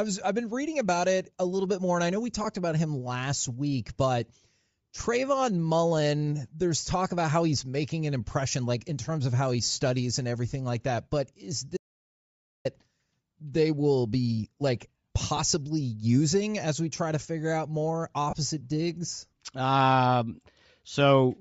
was I've been reading about it a little bit more, and I know we talked about him last this week, but Trayvon Mullen, there's talk about how he's making an impression, like in terms of how he studies and everything like that. But is this that they will be like possibly using as we try to figure out more opposite Diggs? Um, so